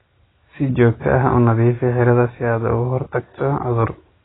Si joogto ah u nadiifi xiradhaa si aad uga hortagto cudur.